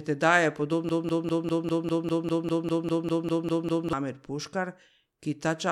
tedaj je, podobno Damir Puškar, ki ta